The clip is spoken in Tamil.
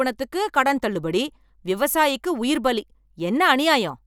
நிறுவனத்துக்கு கடன் தள்ளுபடி, விவசாயிக்கு உயிர் பலி என்ன அநியாயம்.